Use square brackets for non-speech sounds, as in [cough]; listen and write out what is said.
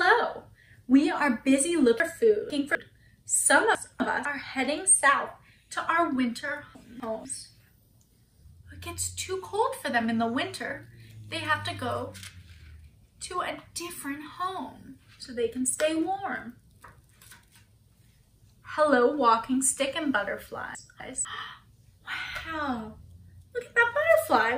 Hello, we are busy looking for food. Some of us are heading south to our winter homes. It gets too cold for them in the winter they have to go to a different home so they can stay warm. Hello, walking stick and butterflies. [gasps] Wow, look at that butterfly.